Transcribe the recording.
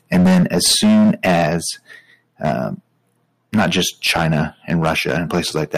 And then as soon as um, not just China and Russia and places like